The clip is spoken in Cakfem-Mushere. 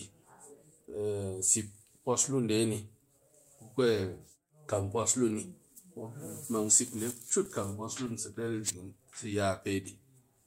di ku kam pwas luu ni mang seep cut kam pwas luu